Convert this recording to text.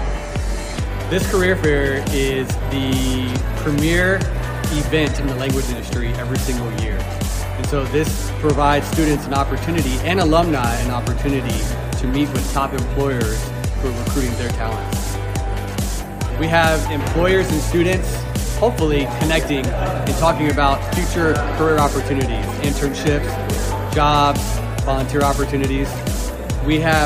This career fair is the premier event in the language industry every single year. And so this provides students an opportunity and alumni an opportunity to meet with top employers who are recruiting their talents. We have employers and students hopefully connecting and talking about future career opportunities, internships, jobs, volunteer opportunities. We have